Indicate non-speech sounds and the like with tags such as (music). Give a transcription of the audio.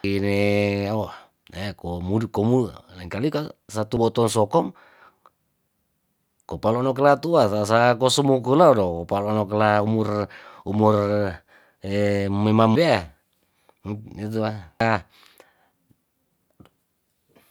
pukiine ohh nehh komud komu lengkali ka satu labotol sokong kopalo nokelatua sasa kosumukule odoh panua nokela umur umur (hesitation) memang pea nitu nitua sa.